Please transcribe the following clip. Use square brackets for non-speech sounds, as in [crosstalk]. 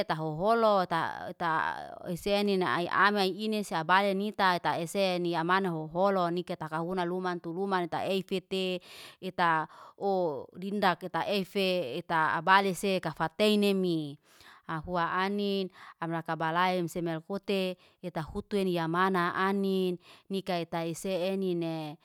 tahoholo taa [hesitation] ise nene ay amai inay sabaya nita ta esen ni amano hoho nika taeseni amaho holo nika taka huna luma tu luman ta eifite, eta ow dindak ta eife ta abali se kafataimenemi. Afwa ane amrakabalaim semen fute, afwa ani amrakabalai semelfote heta futu e ya mana anin nika eta ese enine.